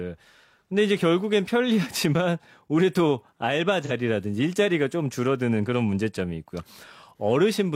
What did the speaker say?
근데 이제 결국엔 편리하지만 우리 또 알바 자리라든지 일자리가 좀 줄어드는 그런 문제점이 있고요. 어르신분들이